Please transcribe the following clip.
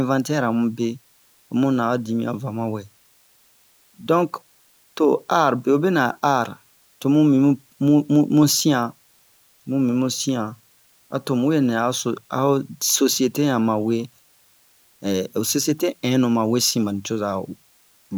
inventer ara mube omuna a dimiyan vama wɛ donc to art beyobenɛ a art tomu mimu mu sian mumi mu sian ato muwe nɛ aso a'o societe yan mawe o societe hinnu mawe sin bani coza